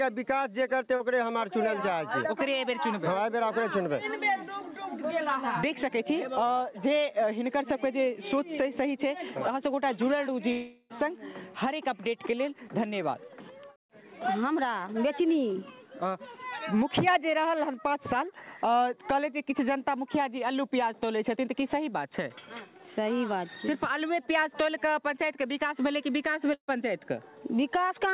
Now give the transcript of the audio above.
के विकास जे करते ओकरे हमार चुनल जाय छे ओकरे बेर चुनबे हमार बेर ओकरे चुनबे देख सके छी जे हिनकर सब के जे सोच सही सही छे अहा सब गोटा जुड़ल रहू जी संग हर एक अपडेट के लेल धन्यवाद हमरा बेचनी मुखिया जे रहल हन पाँच साल कहले जे किछु जनता मुखिया जी अल्लू प्याज तोले छथिन तऽ की सही बात छै सही बात छै सिर्फ में प्याज तोल के पंचायत के विकास भेलै कि विकास पंचायत के विकास